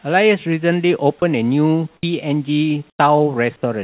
Alois recently opened a new P N G tao restaurant